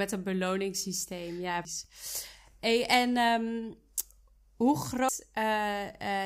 met een beloningssysteem, ja, precies. Hey, en ehm, hoe groot eh,